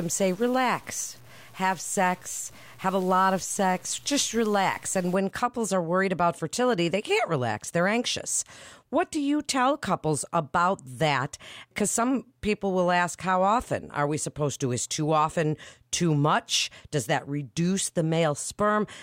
them say, relax, have sex, have a lot of sex, just relax. And when couples are worried about fertility, they can't relax, they're anxious. What do you tell couples about that? Because some people will ask, how often are we supposed to? Is too often too much? Does that reduce the male sperm?